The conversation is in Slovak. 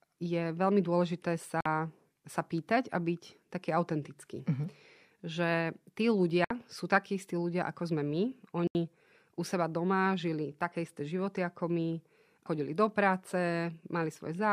je veľmi dôležité sa, sa pýtať a byť taký autentický. Uh-huh. Že tí ľudia sú takí istí ľudia, ako sme my. Oni u seba doma žili také isté životy ako my, chodili do práce, mali svoje